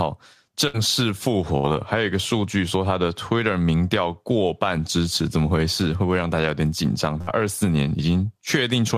号。正式复活了，还有一个数据说他的 Twitter 民调过半支持，怎么回事？会不会让大家有点紧张？他二四年已经确定出